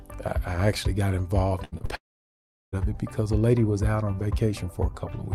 I, actually got involved in the of it because a lady was out on vacation for a couple of